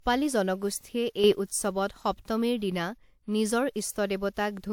নেপালী জনগোষ্ঠীয়ে এই উৎসৱত সপ্তমীৰ দিনা নিজৰ ইষ্ট দেৱতাক